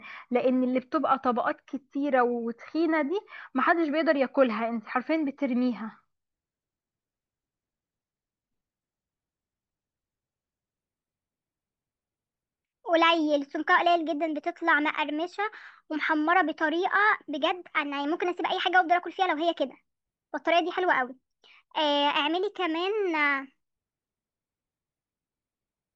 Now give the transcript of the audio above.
لان اللي بتبقى طبقات كتيرة وتخينة دي محدش بيقدر ياكلها انت حرفيا بترميها قليل سمكها قليل جدا بتطلع مقرمشة ومحمرة بطريقة بجد انا يعني ممكن اسيب اي حاجة وافضل اكل فيها لو هي كده والطريقة دي حلوة قوي آه، اعملي كمان آه،